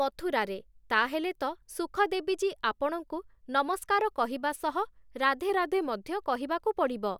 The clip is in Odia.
ମଥୁରାରେ, ତା ହେଲେ ତ ସୁଖଦେବୀ ଜୀ, ଆପଣଙ୍କୁ ନମସ୍କାର କହିବା ସହ ରାଧେ ରାଧେ ମଧ୍ୟ କହିବାକୁ ପଡ଼ିବ